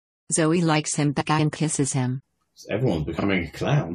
Zoe likes him back and kisses him. everyone's becoming a clown.